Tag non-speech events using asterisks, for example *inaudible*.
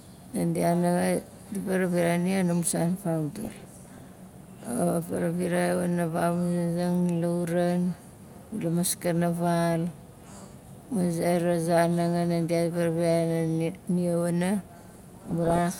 nandia nanga di varavirai nia la mu san faudul *hesitation* a varavirai wana vamuzazang lauran, kula maskana val, ma zera zan hanga handia varaviraiang ni- nia wana amu ran